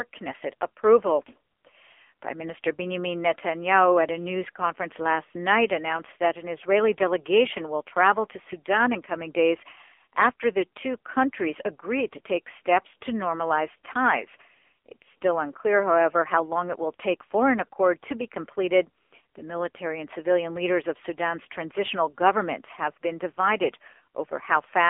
Knesset approval. Prime Minister Benjamin Netanyahu at a news conference last night announced that an Israeli delegation will travel to Sudan in coming days after the two countries agreed to take steps to normalize ties. It's still unclear, however, how long it will take for an accord to be completed. The military and civilian leaders of Sudan's transitional government have been divided over how fast